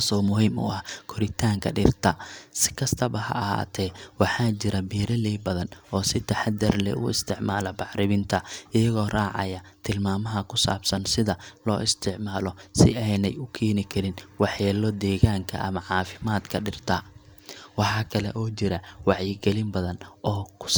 muhiim u ah koritaanka dhirta. Si kastaba ha ahaatee, waxaa jira beeralay badan oo si taxadar leh u isticmaala bacriminta, iyagoo raacaya tilmaamaha ku saabsan sida loo isticmaalo si aanay u keeni karin waxyeello deegaanka ama caafimaadka dhirta. Waxaa kale oo jira wacyigelin badan oo ku